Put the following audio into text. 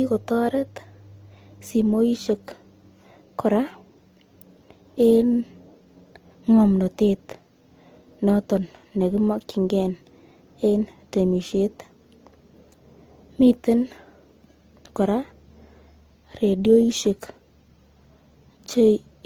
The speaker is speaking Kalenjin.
kigotoret simoishek kora en ng'omnatet noton nekimokinge en temisiet. Miten kora radioishek che